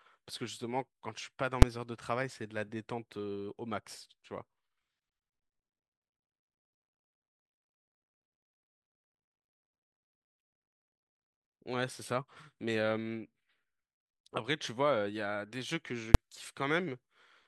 Parce que justement, quand je suis pas dans mes heures de travail, c'est de la détente, euh, au max, tu vois. Ouais, c'est ça. Mais euh, après, tu vois, euh, il y a des jeux que je kiffe quand même,